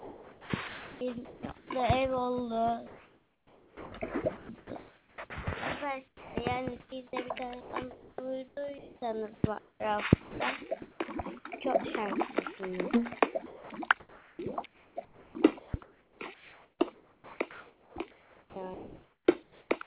ev, ev oldu. Arkadaşlar yani siz bir tane bana soyduysanız çok şanslısınız. Yani.